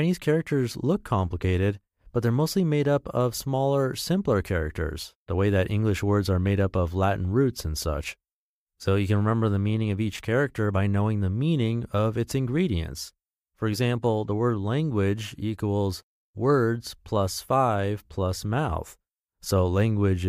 Chinese characters look complicated, but they're mostly made up of smaller, simpler characters, the way that English words are made up of Latin roots and such. So you can remember the meaning of each character by knowing the meaning of its ingredients. For example, the word language equals words plus five plus mouth. So language